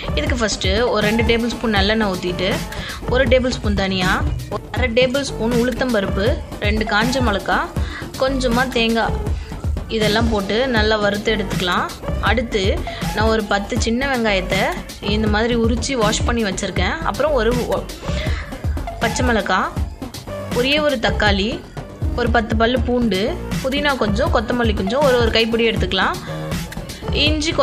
இதுக்கு ஃபஸ்ட்டு ஒரு ரெண்டு டேபிள் ஸ்பூன் நல்லெண்ணெய் ஊற்றிட்டு ஒரு டேபிள் ஸ்பூன் தனியாக அரை டேபிள் ஸ்பூன் உளுத்தம்பருப்பு ரெண்டு காஞ்ச மிளகா கொஞ்சமாக தேங்காய் இதெல்லாம் போட்டு நல்லா வறுத்து எடுத்துக்கலாம் அடுத்து நான் ஒரு பத்து சின்ன வெங்காயத்தை இந்த மாதிரி உரித்து வாஷ் பண்ணி வச்சுருக்கேன் அப்புறம் ஒரு பச்சை மிளகாய் ஒரே ஒரு தக்காளி ஒரு பத்து பல் பூண்டு புதினா கொஞ்சம் கொத்தமல்லி கொஞ்சம் ஒரு ஒரு கைப்பிடி எடுத்துக்கலாம் இஞ்சி